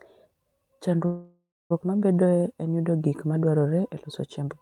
Chandruok mabedoe en yudo gik ma dwarore e loso chiemb